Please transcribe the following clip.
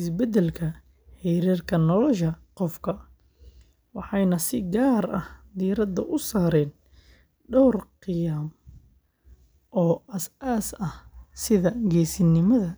isbeddelka heerka nolosha qofka, waxayna si gaar ah diiradda u saareen dhowr qiyam oo asaas ah sida geesinimada,